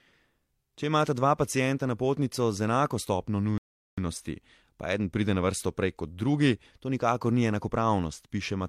Če imata dva pacienta napotnico z enako stopnjo nujnosti, pa eden pride na vrsto prej kot drugi, to nikakor ni enakopravnost, piše